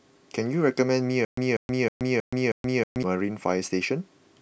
can you recommend me a Marine Fire Station